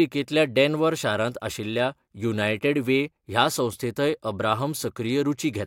अमेरिकेंतल्या डेन्व्हर शारांत आशिल्ल्या युनायटेड वे ह्या संस्थेंतय अब्राहम सक्रीय रूची घेता.